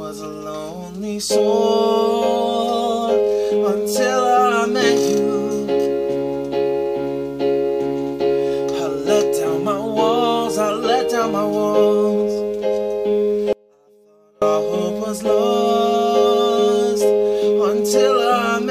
soul until I met you. I let down my walls, I let down my walls. I all hope was lost until I